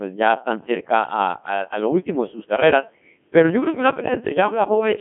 pues ya están cerca a, lo último de sus carreras. Pero yo creo que una pelea entre Jan Blahovic